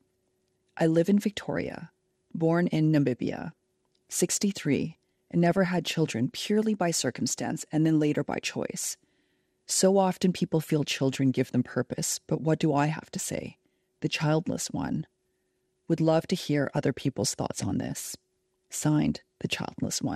I live in Victoria, born in Namibia, 63, and never had children purely by circumstance and then later by choice. So often people feel children give them purpose, but what do I have to say? The childless one. Would love to hear other people's thoughts on this. Signed, The Childless